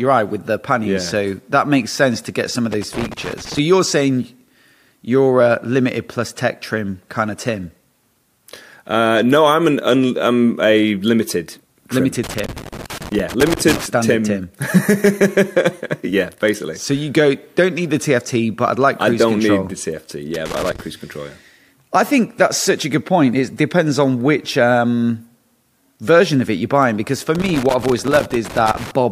your eye with the panniers. Yeah. So that makes sense to get some of those features. So you're saying you're a limited plus tech trim kind of Tim. Uh, no, I'm an un, I'm a limited Limited Tim. Yeah, limited Tim. Tim. yeah, basically. So you go, don't need the TFT, but I'd like I don't control. need the TFT, yeah, but I like cruise control. Yeah. I think that's such a good point. It depends on which um, version of it you're buying, because for me, what I've always loved is that Bobber